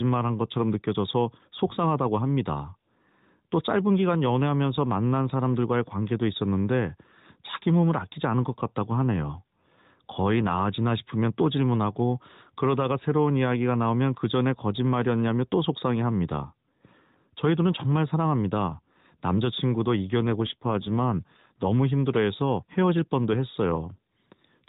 거짓말한 것처럼 느껴져서 속상하다고 합니다. 또 짧은 기간 연애하면서 만난 사람들과의 관계도 있었는데 자기 몸을 아끼지 않은 것 같다고 하네요. 거의 나아지나 싶으면 또 질문하고 그러다가 새로운 이야기가 나오면 그 전에 거짓말이었냐며 또 속상해 합니다. 저희들은 정말 사랑합니다. 남자친구도 이겨내고 싶어 하지만 너무 힘들어해서 헤어질 뻔도 했어요.